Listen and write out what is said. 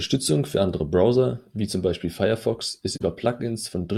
Unterstützung für andere Browser, wie zum Beispiel Firefox, ist über Plugins von